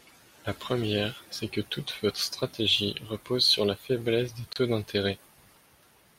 La première, c’est que toute votre stratégie repose sur la faiblesse des taux d’intérêt.